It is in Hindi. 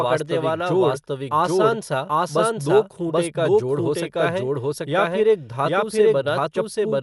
पकड़ने वाला वास्तविक जोड़ आसान सा बस दो खूंटे का जोड़ हो सकता है या फिर एक धातु से